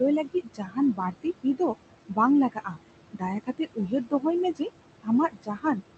ᱞᱟᱹᱜᱤᱫ ᱡᱟᱦᱟᱱ ᱵᱟᱹᱲᱛᱤ ᱯᱷᱤ ᱫᱚ ᱵᱟᱝ ᱞᱟᱜᱟᱜᱼᱟ ᱾ ᱫᱟᱭᱟᱠᱟᱛᱮᱫ ᱩᱭᱦᱟᱹᱨ ᱫᱚᱦᱚᱭ ᱢᱮ ᱡᱮ ᱟᱢᱟᱜ ᱡᱟᱦᱟᱱ